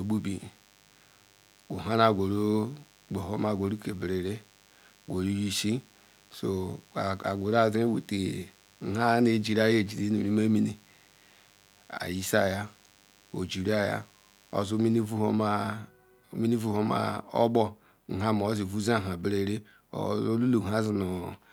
bubi guwu hira guru gi berara sezi with ha ye ji diy ji nu reme mini ehi eshia ya oji ra ya osi mini, ovuwa ma obpo ham osi orsa haram berara, odulu ha si oun